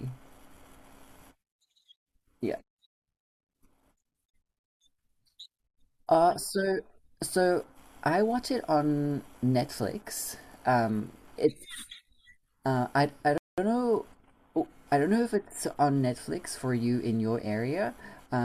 Yeah. Uh, so, so I watch it on Netflix. Um, it Uh, I I don't know. oh, I don't know if it's on Netflix for you in your area.